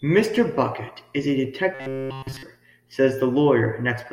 Mr. Bucket is a detective officer, says the lawyer in